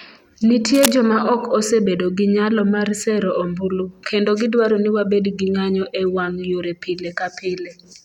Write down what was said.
Nitie joma ok osebedo gi nyalo mar sero ombulu, kendo gidwaro ni wabed gi ng'anyo e wang' yore pile ka pile.